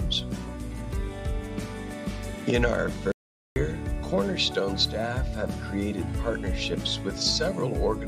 In our first year, Cornerstone staff have created partnerships with several